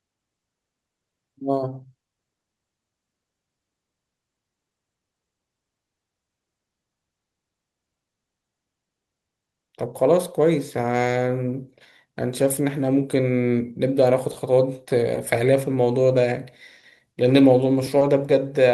آه. طب خلاص كويس هن... انا شايف ان احنا ممكن نبدا ناخد خطوات فعليه في الموضوع ده يعني. لأن موضوع المشروع ده بجد